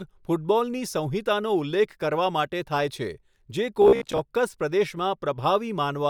ફૂટબોલની સંહિતાનો ઉલ્લેખ કરવા માટે થાય છે જે કોઈ ચોક્કસ પ્રદેશમાં પ્રભાવી માનવામાં